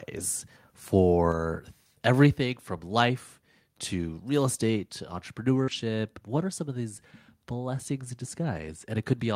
for everything from life to real estate to entrepreneurship. What are some of these blessings in disguise? And it could be